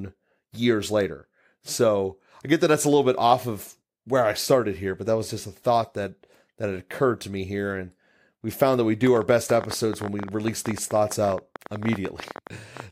years later. So I get that that's a little bit off of where I started here, but that was just a thought that that had occurred to me here, and we found that we do our best episodes when we release these thoughts out immediately.